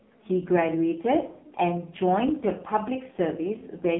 he graduated and joined the public service where